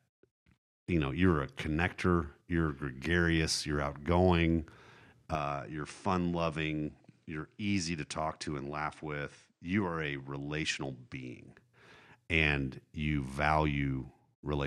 you know you're a connector you're gregarious you're outgoing uh, you're fun loving you're easy to talk to and laugh with you are a relational being and you value